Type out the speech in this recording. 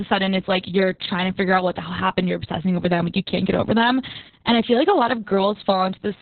a sudden, it's like you're trying to figure out what the hell happened. You're obsessing over them. Like you can't get over them. And I feel like a lot of girls fall into this